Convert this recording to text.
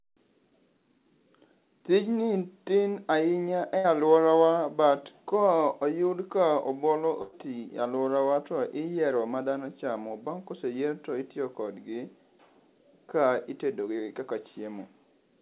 Tinji tin ahinya e alworawa but koyud ka obuolo oti e alworawa to iyiero madhano chamo. Bang' koseyier to itiyo kodgi ka itedogi kaka chiemo.